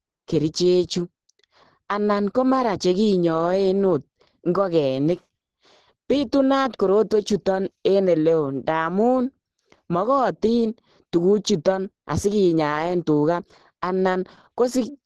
kercheek chuu anan ko mara chekinyaen akoot ingogenik bitunat korotwech chuu chutoon en eleo ndamuun magatiin , tuguuk chutoon asikinyaen tugaah anan ko